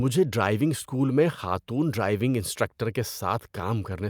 مجھے driving school میں خاتون ڈرائیونگ انسٹرکٹر کے ساتھ کام کرنے